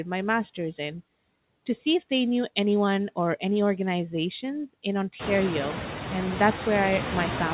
my master's in, to see if they knew anyone or any organizations in Ontario. And that's where I, my family